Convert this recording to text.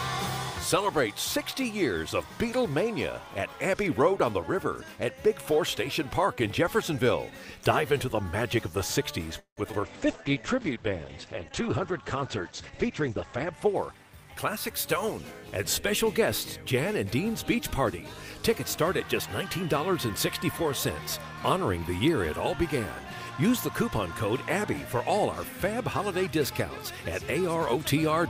Celebrate 60 years of Beatlemania at Abbey Road on the River at Big Four Station Park in Jeffersonville. Dive into the magic of the 60s with over 50 tribute bands and 200 concerts featuring the Fab Four, Classic Stone, and special guests Jan and Dean's Beach Party. Tickets start at just $19.64, honoring the year it all began. Use the coupon code ABBEY for all our fab holiday discounts at arotr.com.